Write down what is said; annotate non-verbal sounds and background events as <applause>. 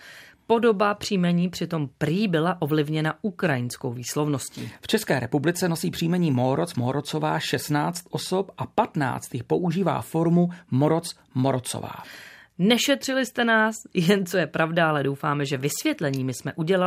Podoba příjmení přitom prý byla ovlivněna ukrajinskou výslovností. V České republice nosí příjmení Moroc Morocová 16 osob a 15 jich používá formu Moroc Morocová. Nešetřili jste nás, <laughs> jen co je pravda, ale doufáme, že vysvětleními jsme udělali